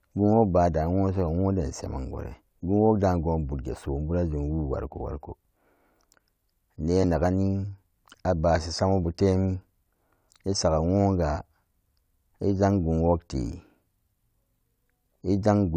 gunwak ba da nyoso ga simen gore gun wok dan bumgu sumbu dennan jumwe wariko wariko genagani abashi samabun tem isa gawon ga izan wok te izen